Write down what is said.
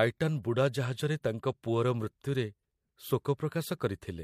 ଟାଇଟାନ୍ ବୁଡ଼ାଜାହାଜରେ ତାଙ୍କ ପୁଅର ମୃତ୍ୟୁରେ ଶୋକ ପ୍ରକାଶ କରିଥିଲେ।